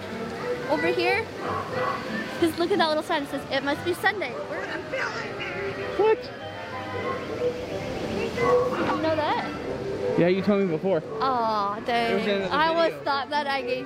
over here? Because look at that little sign. It says it must be Sunday. We're in What? You know that? Yeah, you told me before. Oh, dang. I almost thought that I gave